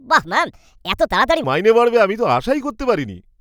বাহ্, ম্যাম! এত তাড়াতাড়ি মাইনে বাড়বে আমি তো আশাই করতে পারিনি!